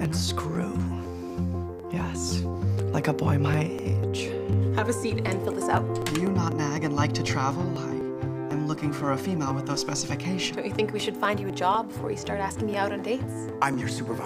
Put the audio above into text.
and screw. Yes, like a boy my age. Have a seat and fill this out. You not nag and like to travel? I am looking for a female with those specifications. Don't you think we should find you a job before you start asking me out on dates? I'm your supervisor.